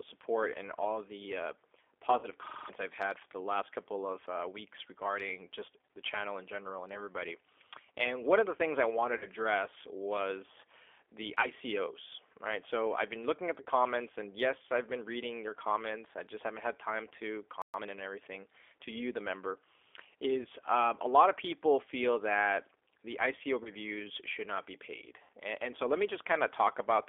support and all the uh, positive comments I've had for the last couple of uh, weeks regarding just the channel in general and everybody. And one of the things I wanted address was the ICOs, right? So I've been looking at the comments, and yes, I've been reading your comments. I just haven't had time to comment and everything to you, the member. Is um, a lot of people feel that the ICO reviews should not be paid. And, and so let me just kind of talk about